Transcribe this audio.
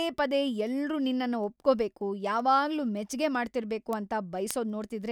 ಪದೇ ಎಲ್ರೂ ನಿನ್ನನ್ನ ಒಪ್ಕೊಬೇಕು, ಯಾವಾಗ್ಲೂ ಮೆಚ್ಗೆ ಮಾತಾಡ್ತಿರ್ಬೇಕು ಅಂತ ಬಯ್ಸೋದ್‌ ನೋಡ್ತಿದ್ರೆ